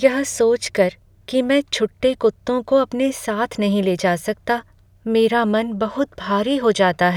यह सोच कर कि मैं छुट्टे कुत्तों को अपने साथ नहीं ले जा सकता, मेरा मन बहुत भारी हो जाता